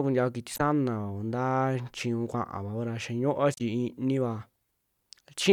kuntiao kiti sanano ntaa chiñuu kuaavao xia ñiu'uo chi iniiva, xi'i